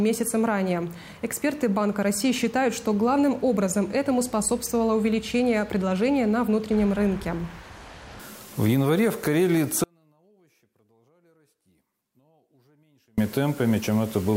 месяцем ранее. Эксперты Банка России считают, что главным образом этому способствовало увеличение предложения на внутреннем рынке. В январе в Карелии цены темпами, чем это было